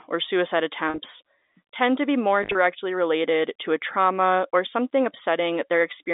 or suicide attempts, tend to be more directly related to a trauma or something upsetting they're